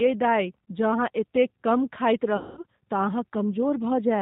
यै दाइ, जँ अहाँ एते कम खाइत तँ अहाँ कमजोर भऽ जायब।